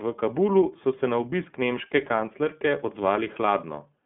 V Kabulu so se na obisk nemške kanclerke odzvali hladno.